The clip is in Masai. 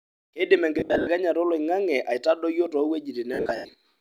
keidim enkibelekenyata oloingange aitadoyio towejitin engare.